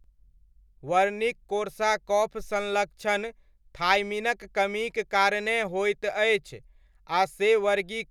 Wernicke Korsakoff संलक्षण थायमिनक कमीक कारणेँ होइत अछि आ से वर्गीकरणक